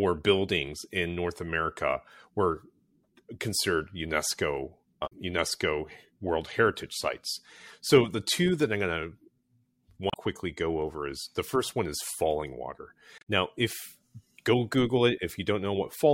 or buildings in North America were considered UNESCO UNESCO World Heritage sites. So the two that I'm going to one quickly go over is the first one is falling water. Now, if go Google it if you don't know what falling